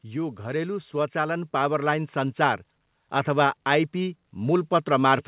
यो घरेलु स्वचालन पावरलाइन सञ्चार अथवा आइपी मुलपत्रमार्फत